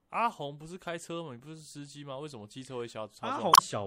阿红不是开车吗？你不是司机吗？为什么机车会失？阿红小